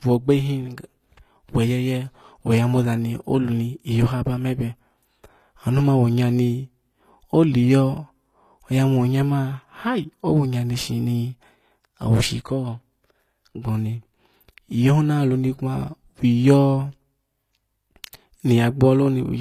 va ogba yi hin weyeye oyo moza ni oluni iyo ha ba mebe anu ma wonya ni oliyo oya mo ha owonya neshi ni owo shi kogboni iyohinnalo kuma wiyo ni ya gbolo